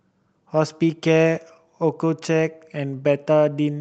Hospicare Accucheck and Betadine